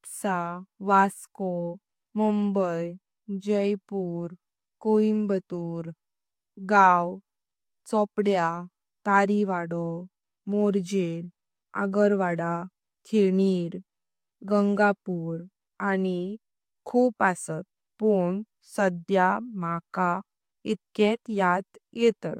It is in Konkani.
मापुसा, वास्को, मुंबई, जयपूर, कोयम्बतूर, गाव चोपद्य, तारी वाडो, मोजे, आगरवाडा, खेणिर, गंगापुर, आनी खुप असात पुन साध्या मका इतकेत याद येतात।